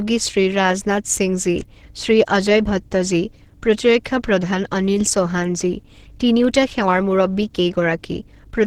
শ্ৰী ৰাজনাথ সিংজী, শ্ৰী অজয় ভট্টজী, প্ৰতিৰক্ষা প্ৰধান অনিল চৌহানজী, তিনিওটা সেৱাৰ মূৰব্বীকেইগৰাকী,